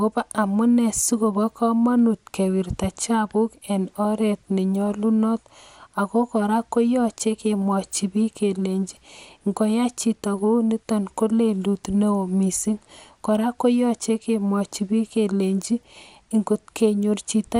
agobo amunee sikobo komonut kewirta chapuk en oret ne nyolunot. Ago kora koyachei kemwachi biik kelenji ngoyai chito kouniton koleluti neoo missing. Kora keyachi kemwachi biik kelenji ing'ot kenyor chito